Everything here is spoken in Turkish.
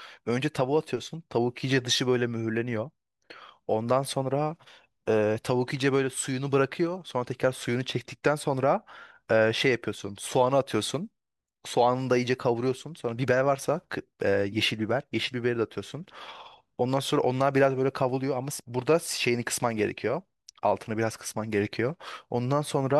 Önce tavuğu atıyorsun. Tavuk iyice dışı böyle mühürleniyor. Ondan sonra e, tavuk iyice böyle suyunu bırakıyor. Sonra tekrar suyunu çektikten sonra e, şey yapıyorsun. Soğanı atıyorsun. Soğanı da iyice kavuruyorsun. Sonra biber varsa kı- e, yeşil biber. Yeşil biberi de atıyorsun. Ondan sonra onlar biraz böyle kavruluyor ama s- burada şeyini kısman gerekiyor. Altını biraz kısman gerekiyor. Ondan sonra